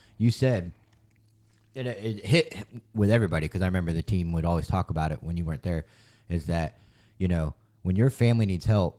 you said it, it hit with everybody because I remember the team would always talk about it when you weren't there. Is that you know when your family needs help,